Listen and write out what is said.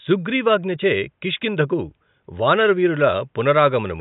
సుగ్రీవాజ్ఞ చే కిష్కింధకు వానర వీరుల పునరాగమనము